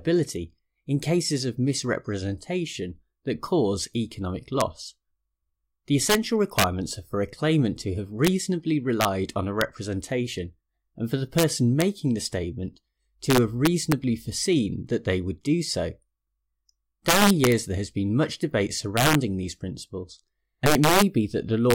liability in cases of misrepresentation that cause economic loss. The essential requirements are for a claimant to have reasonably relied on a representation and for the person making the statement to have reasonably foreseen that they would do so. Down the years, there has been much debate surrounding these principles, and it may be that the law